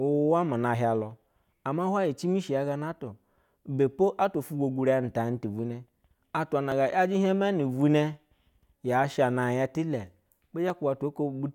uuwo muba hialu. Ama hwaye icimishi ya ganaata o. I bɛ po atwa fwugwo gwure yanu thaajnu ti vwinɛ, afwa na ya yajɛ hiejme ni vwinɛ. Ya shana a-j ya tilɛ bi the kuba atwo oko butu